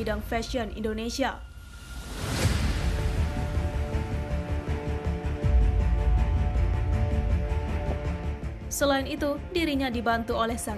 bidang fashion Indonesia. Selain itu, dirinya dibantu oleh sang